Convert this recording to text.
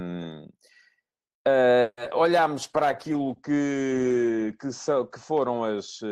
Um, ah, olhámos para aquilo que, que, so, que foram as,